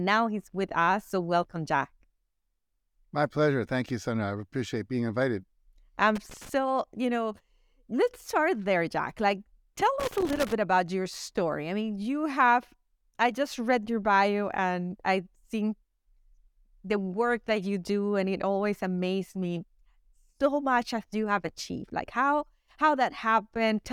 Now he's with us. So welcome, Jack. My pleasure. Thank you, Sonia. I appreciate being invited. I'm um, so, you know, let's start there, Jack. Like, tell us a little bit about your story. I mean, you have, I just read your bio and I think the work that you do, and it always amazed me so much as you have achieved. Like, how, how that happened.